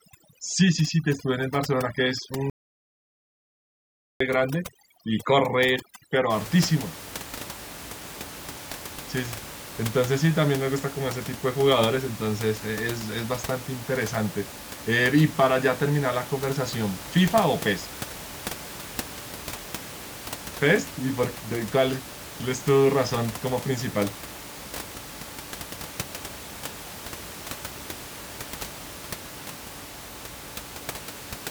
Sí, sí, sí, te estuve en el Barcelona, que es un grande y corre, pero hartísimo. Sí, sí. Entonces sí, también me gusta como ese tipo de jugadores, entonces eh, es, es bastante interesante. Eh, y para ya terminar la conversación, ¿FIFA o PES? ¿PES? ¿Y por, qué- de cuál es tu razón como principal?